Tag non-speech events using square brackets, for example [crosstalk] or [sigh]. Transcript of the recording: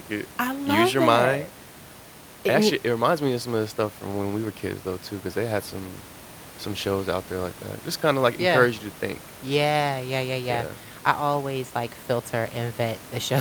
it. I love Use your that. mind. It, Actually, it reminds me of some of the stuff from when we were kids, though, too, because they had some some shows out there like that. Just kind of like yeah. encourage you to think. Yeah, yeah, yeah, yeah, yeah. I always like filter and vet the [laughs] shows